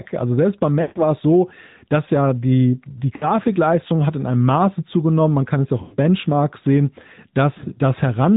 also selbst beim Mac war es so, dass ja die, die Grafikleistung hat in einem Maße zugenommen, man kann es ja auch Benchmarks sehen, dass das